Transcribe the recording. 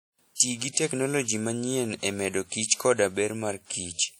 Ti gi teknoloji ma nyien e medo kich koda ber mar kich.